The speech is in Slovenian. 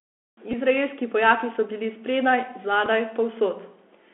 Izraelski vojaki so bili spredaj, zadaj, povsod!